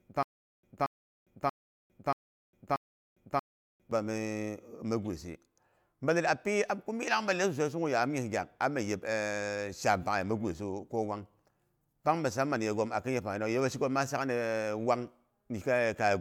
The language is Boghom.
yibami migwisi malyet a pi yilangmaldei susai, sughu ya am yi gyak ami yip shaam panye mi gwisiwu, ko wang misaman yawanshi ghom kin yepang nawu yawanshi ghom maa sak nde wang ni kaya